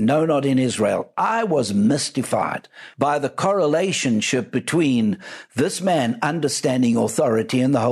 no, not in Israel. I was mystified by the correlationship between this man understanding authority and the